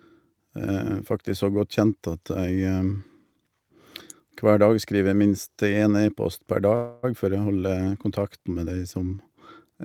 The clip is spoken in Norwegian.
Faktisk så godt kjent at jeg hver dag skriver jeg minst én e-post per dag for å holde kontakten med de som